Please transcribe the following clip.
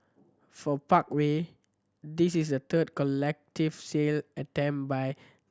for Parkway this is the third collective sale attempt by